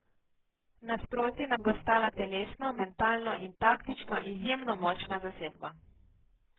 Nasproti nam bo stala telesno, mentalno in taktično izjemno močna zasedba.